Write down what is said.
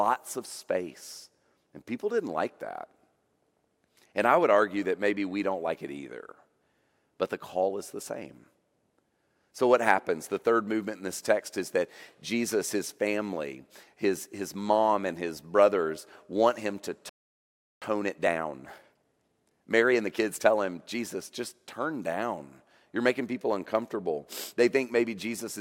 lots of space. And people didn't like that. And I would argue that maybe we don't like it either but the call is the same. So, what happens? The third movement in this text is that Jesus, his family, his, his mom, and his brothers want him to tone it down. Mary and the kids tell him, Jesus, just turn down. You're making people uncomfortable. They think maybe Jesus is